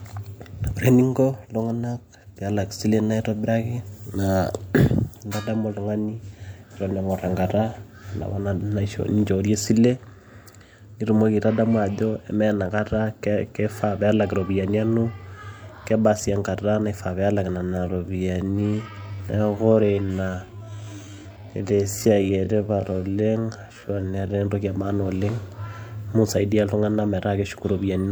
Ore ening'o iltung'anak pee elak esilen aitobiraki naa umh naa intadamu oltung'ani Eton eng'orr engata ena apa ninchoorie esile nitumoki atadamu ajo amaa ena Kata keifaa peelak iropiyiani anu kebaa sii engata naifaa pee elak Nena ropiyiani neeku ore Ina netaa esiai etipat oleng' ashu netaa entoki emaana oleng' amu eisaidia iltung'anak metaa keshuku iropiyiani